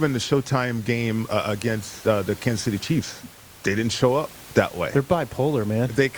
the Showtime game uh, against uh, the Kansas City Chiefs, they didn't show up that way. They're bipolar, man. They